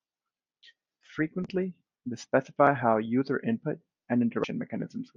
Frequently they specify how user input and interaction mechanisms